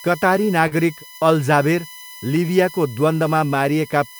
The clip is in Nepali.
कतारी नागरिक अल जाबेर लिबियाको द्वन्द्वमा मारिएका